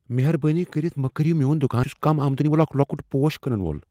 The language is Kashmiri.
مہربٲنی کٔرتھ مہٕ كریو میون دُکان چھُس كم آمدنی وول اکھ لۄکُٹ پوش کٕنن وول ۔